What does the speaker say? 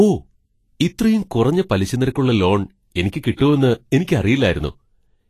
ഇത്രയും കുറഞ്ഞ പലിശനിരക്കുള്ള ലോൺ എനിയ്ക്കു കിട്ടുമെന്ന് എനിക്കറിയില്ലായിരുന്നു.